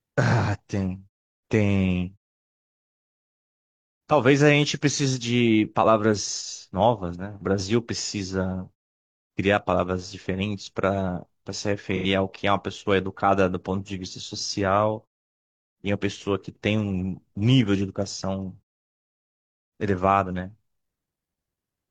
Ah, tem, tem. Talvez a gente precise de palavras novas, né? O Brasil precisa criar palavras diferentes para para se referir ao que é uma pessoa educada do ponto de vista social e uma pessoa que tem um nível de educação elevado, né?